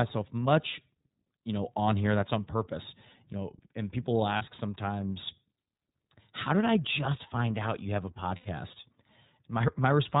myself much you know, on here. That's on purpose. You know, and people will ask sometimes, how did I just find out you have a podcast? My my response